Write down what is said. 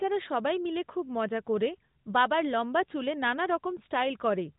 সবাই মিলে খুব মজা করে, বাবার লম্বা চুলে নানা রকম স্টাইল করে।